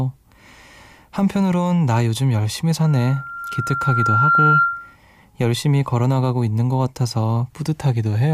한편으론 나 요즘 열심히 사네 기특하기도 하고 열심히 걸어나가고 있는 것 같아서 뿌듯하기도